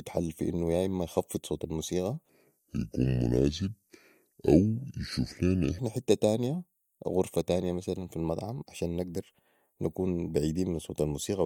حل في انو يا اما يخفض صوت الموسيقى يكون مناسب اويشوف لينا نحن حتي تانيه غرفه تانيه في المطعم عشان نكون بعيدين من صوت الموسيقى